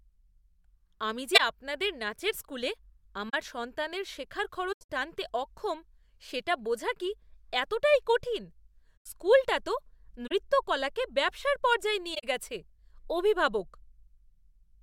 আমি যে আপনাদের নাচের স্কুলে আমার সন্তানের শেখার খরচ টানতে অক্ষম সেটা বোঝা কি এতটাই কঠিন? স্কুলটা তো নৃত্যকলাকে ব্যবসার পর্যায়ে নিয়ে গেছে। অভিভাবক